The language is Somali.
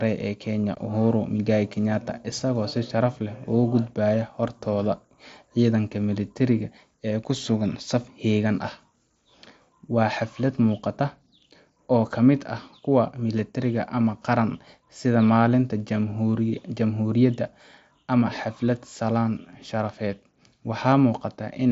hore ee Kenya Uhuru mwingai Kenyatta asago sii sharaf leh ugudbayo hortoda cidanka militiriga ee kusugan saf hegan ah, waa xalfad miqataa oo kamid ah kuwa militiriga ama qaran sidhaa malinta jamhurida ama xalfad salan sharafed, waxa muqata in